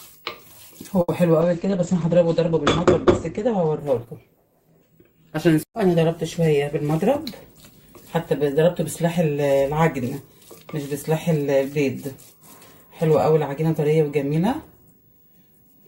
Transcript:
هو حلو قوي كده بس انا هضربه ضربه بالمضرب بس كده وهوريه لكم عشان انا ضربت شويه بالمضرب حتى ضربته بسلاح العجن مش بسلاح البيض حلوه قوي العجينه طريه وجميله